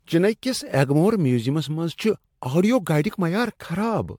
چنئی کس ایگمور میوزیمس منٛز چھ آڈیو گائیڈک معیار خراب۔